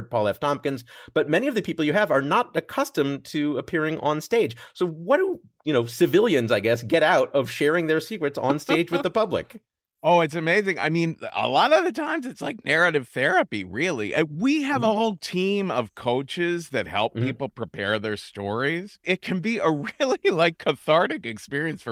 Paul F. Tompkins, but many of the people you have are not accustomed to appearing on stage. So, what do, you know, civilians, I guess, get out of sharing their secrets on stage with the public? Oh, it's amazing. I mean, a lot of the times it's like narrative therapy, really. Uh, we have mm-hmm. a whole team of coaches that help mm-hmm. people prepare their stories. It can be a really like cathartic experience for